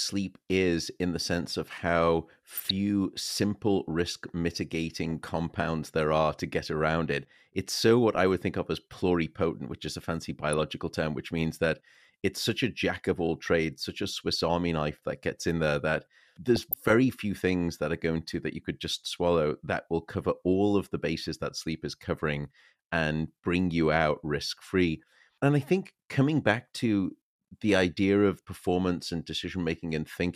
sleep is in the sense of how few simple risk mitigating compounds there are to get around it. It's so what I would think of as pluripotent, which is a fancy biological term, which means that it's such a jack of all trades, such a Swiss army knife that gets in there that there's very few things that are going to that you could just swallow that will cover all of the bases that sleep is covering and bring you out risk free. And I think coming back to the idea of performance and decision making and thinking,